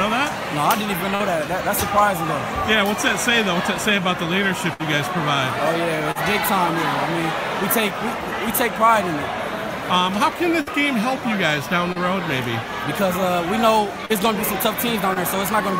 know that? No, I didn't even know that. that that's surprising, though. Yeah, what's that say though? What's that say about the leadership you guys provide? Oh yeah, it's big time here. I mean, we take we, we take pride in it. Um, how can this game help you guys down the road, maybe? Because uh, we know it's going to be some tough teams down there, so it's not going to